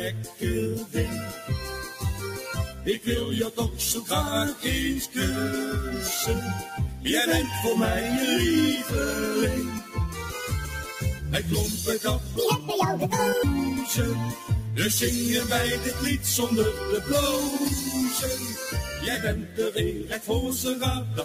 lekkere ding, Ik wil jou toch zo graag eens kussen. Jij bent voor mij een lieveling. Het klompengat die hebben jou gekozen. Dus zingen wij dit lied zonder te blozen. Jij bent de recht voor ze raad, dat